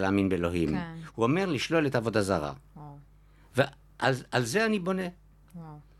להאמין באלוהים. כן. הוא אומר לשלול את עבודה זרה. ועל זה אני בונה.